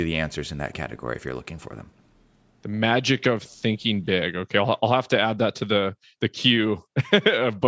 you the answers in that category if you're looking for them. The magic of thinking big. Okay, I'll, I'll have to add that to the the queue of